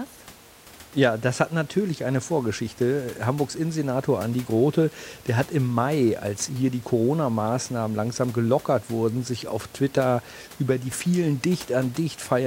Ja, das hat natürlich eine Vorgeschichte. Hamburgs Innensenator Andi Grote, der hat im Mai, als hier die Corona-Maßnahmen langsam gelockert wurden, sich auf Twitter über die vielen dicht an dicht feiernden